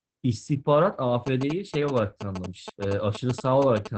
İstihbarat AfD'yi şey olarak tanımlamış. e, aşırı sağ olarak